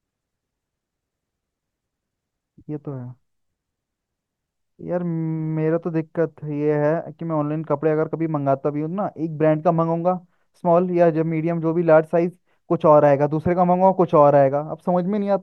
ये तो है यार मेरा तो दिक्कत ये है कि मैं ऑनलाइन कपड़े अगर कभी मंगाता भी हूँ तो ना एक ब्रांड का मंगाऊंगा स्मॉल या जब मीडियम जो भी लार्ज साइज कुछ और आएगा दूसरे का मंगाऊंगा कुछ और आएगा अब समझ में नहीं आता